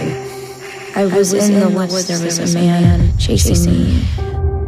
I was in the woods. There was a man chasing me.